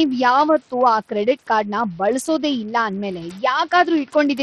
ನೀವ್‌ ಯಾವತ್ತೂ ಆ ಕ್ರೆಡಿಟ್‌ ಕಾರ್ಡ್‌ನ ಬಳ್ಸೋದೇ ಇಲ್ಲ ಅಂದ್ಮೇಲೆ ಯಾಕಾದ್ರೂ ಇಟ್ಕೊಂಡಿದೀರಿ